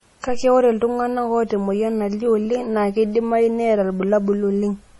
Kake, ore iltung'ana oota emoyian nalio oleng' naa keidimayu neeta ilbulabul oleng'.